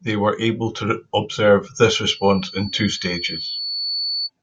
they were able to observe this response in two stages.